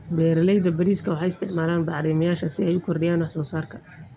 Beeralayda bariiska waxay isticmaalaan bacrimiyeyaasha si ay u kordhiyaan wax soo saarka.